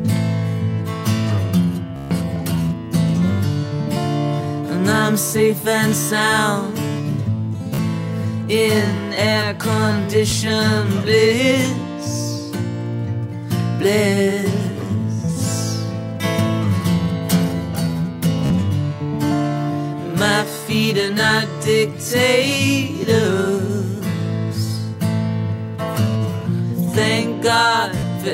And I'm safe and sound in air conditioned bliss. Bliss. my feet are not dictators. Thank God for